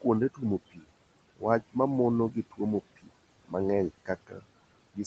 kuonde tuomo pii wach mamono gi tuomo pii mangeny kaka